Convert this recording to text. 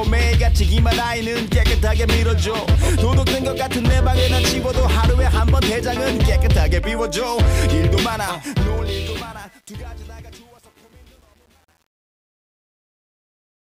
매일같이 기마라이는 깨끗하게 밀어줘 도둑된 것 같은 내 방에 난 집어도 하루에 한 번 대장은 깨끗하게 비워줘 일도 많아 놀 일도 많아 두 가지 다가 좋아서 고민도 너무 많아 흥이 너무 많아서 그화가그